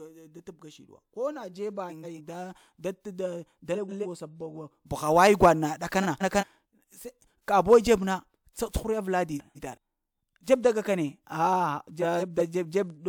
tapga siɗwa ko na dzeba yiŋ da dat-dat da daŋ legosa pha wa ye gwaɗ na ɗaka na kana se kabuwa dzeb na cacuhura avla didaɗ. Dzeb da ga ka ne ah! Dzeb da dzeb